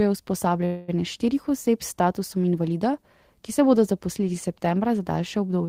usposabljanje štirih oseb s statusom invalida, ki se bodo zaposlili septembra za daljše obdobje.